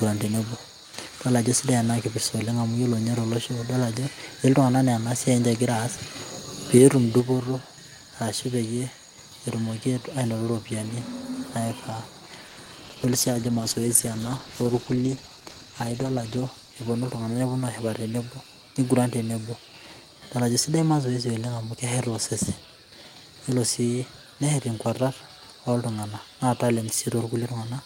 aiguran tenebo idol ajo kesidai enakipirta tolosho amu idol ajoetii ltunganak naa enasiai ninche egira aasa petum dupoto ashu peyie petumoki ainoto ropiyani naifaa idol si ajo masoesi ena orkulie aidol ajo eponu ltunganak neponu ashipa tenebo niguran tenebo idol ajo sidai masoesi oleng amu elak osesen nelo si neaki nkeatak oltunganak na talent si neaku